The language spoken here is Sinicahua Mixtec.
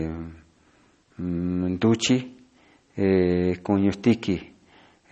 nruchi he koto extike